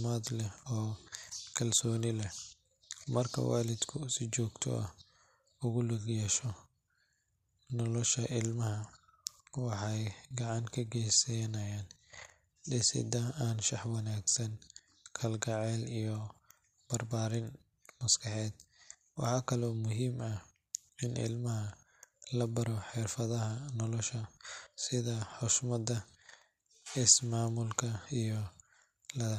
leh oo kalsooni leh. Marka waalidku si joogto ah ugu lug yeesho nolosha ilmaha, waxay gacan ka geysanayaan dhisidda anshax wanaag, kalgacal iyo barbaarin maskaxeed. Waxaa kale oo muhiim ah in ilmaha la baro xirfadaha nolosha sida xushmadda, ismaamulka, iyo la